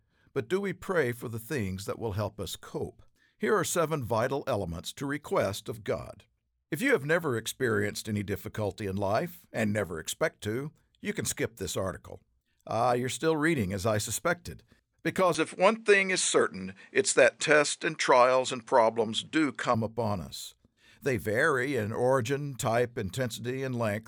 but do we pray for the things that will help us cope? Here are seven vital elements to request of God. If you have never experienced any difficulty in life, and never expect to, you can skip this article. Ah, you're still reading, as I suspected. Because if one thing is certain, it's that tests and trials and problems do come upon us. They vary in origin, type, intensity, and length,